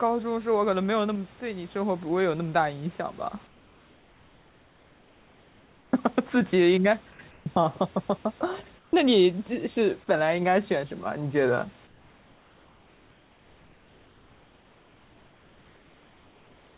高中是我可能没有那么对你生活不会有那么大影响吧。自己应该啊，那你这是本来应该选什么？你觉得？